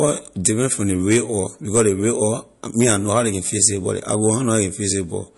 oil different from ley ray oil because ley ray oil I mean I know how ley can fix it but ley argo oil I na know how ley can fix it but